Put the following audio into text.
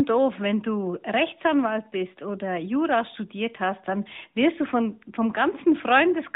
doof, wenn du Rechtsanwalt bist oder Jura studiert hast, dann wirst du von, vom ganzen Freundeskreis